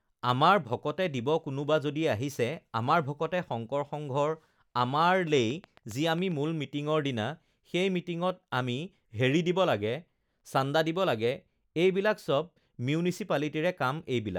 আমাৰ আমাৰ ভকতে দিব কোনোবা যদি আহিছে, আমাৰ ভকতে শংকৰ সংঘৰ আমাৰ লেই যি আমি মূল মিটিঙৰ দিনা সেই মিটিঙত আমি হেৰি দিব লাগে চাণ্ডা দিব লাগে এইবিলাক চব মিউনিচিপালিটিৰে কাম এইবিলাক